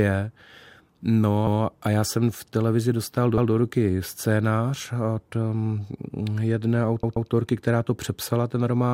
No a já jsem v televizi dostal do ruky scénář od um, jedné autorky, která to přepsala, ten román,